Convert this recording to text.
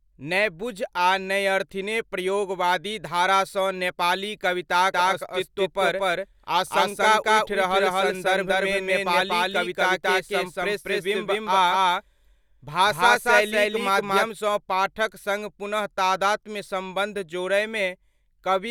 नैबुझ आ नैअर्थिने प्रयोगवादी धारासँ नेपाली कविताक अस्तित्वपर आशङ्का उठि रहल सन्दर्भमे नेपाली कविताके सम्प्रेष्य विम्ब आ भाषाशैलीक माध्यमसँ पाठक सङ्ग पुनः तादात्म्य सम्बन्ध जोड्नमे कवि